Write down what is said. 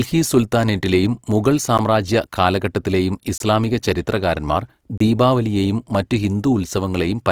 ഡൽഹി സുൽത്താനേറ്റിലെയും മുഗൾ സാമ്രാജ്യ കാലഘട്ടത്തിലെയും ഇസ്ലാമിക ചരിത്രകാരന്മാർ ദീപാവലിയെയും മറ്റ് ഹിന്ദു ഉത്സവങ്ങളെയും